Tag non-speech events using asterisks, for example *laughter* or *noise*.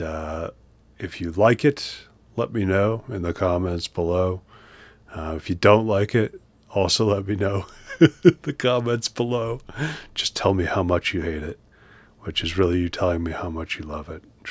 uh, if you like it, let me know in the comments below. Uh, if you don't like it, also let me know *laughs* the comments below. Just tell me how much you hate it, which is really you telling me how much you love it,